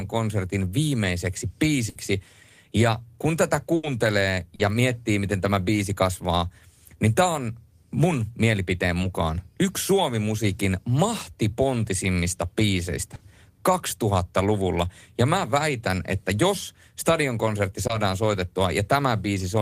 konsertin viimeiseksi biisiksi – ja kun tätä kuuntelee ja miettii, miten tämä biisi kasvaa, niin tämä on mun mielipiteen mukaan yksi suomimusiikin mahtipontisimmista biiseistä 2000-luvulla. Ja mä väitän, että jos stadionkonsertti saadaan soitettua ja tämä biisi